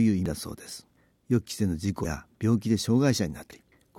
いう意だそうです予期せぬ事故や病気で障害者になったり